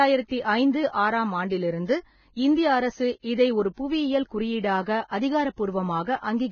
இரண்டாயிரத்தி ஐந்து ஆறாம் ஆண்டிலிருந்து இந்திய அரசு இதை ஒரு புவியியல் குறியீடாக அதிகாரப்பூர்வமாக